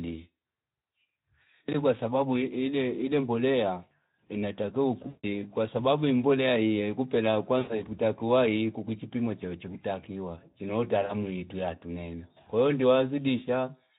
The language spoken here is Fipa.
Kwa sababu hile mbulia inatake uku. Kwa sababu hile mbulia kupela kwanza kutakuwa hii kukichipimo chewa chikutakiwa, chino ota alamu hitu ya tunena. Kwayo ndi wazidisha